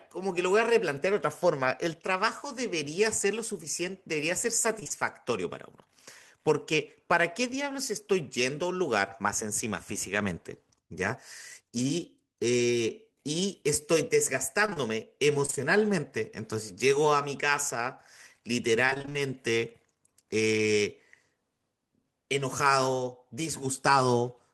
como que lo voy a replantear de otra forma. El trabajo debería ser lo suficiente, debería ser satisfactorio para uno. Porque, ¿para qué diablos estoy yendo a un lugar, más encima físicamente, ¿ya? Y, eh, y estoy desgastándome emocionalmente. Entonces llego a mi casa literalmente eh, enojado, disgustado,